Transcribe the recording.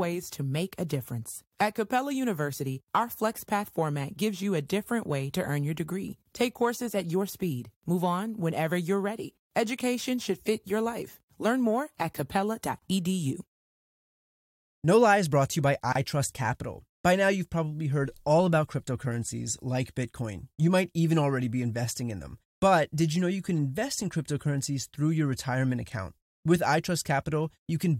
ways to make a difference. At Capella University, our FlexPath format gives you a different way to earn your degree. Take courses at your speed. Move on whenever you're ready. Education should fit your life. Learn more at capella.edu. No Lie is brought to you by iTrust Capital. By now, you've probably heard all about cryptocurrencies like Bitcoin. You might even already be investing in them. But did you know you can invest in cryptocurrencies through your retirement account? With iTrust Capital, you can